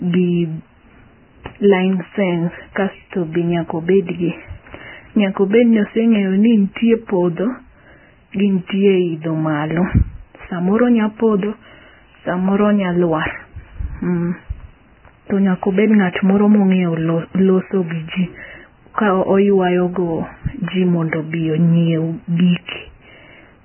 gi license kasto nyaka obed gi nyaka obed ni oseng'eyo ni nitie podho gi nitie idho malo. Sa moro onya podho sa moro onya lwar to nyaka obed ng'at moro ma ong'e loso gi ji ka oywayo go ji mondo obi ongiew giki.